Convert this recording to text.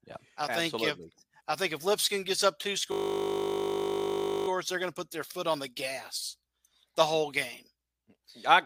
Yeah, I absolutely. think if I think if Lipscomb gets up two scores, they're going to put their foot on the gas the whole game. I